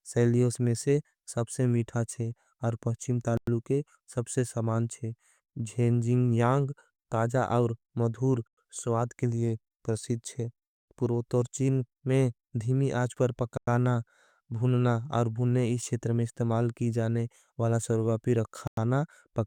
सेलियोस में से सबसे मिठा चे और। पहचीम तालू के सबसे समान च जेन जिंग यांग। ताजा और मधूर स्वाद के लिए प्रसीद चे।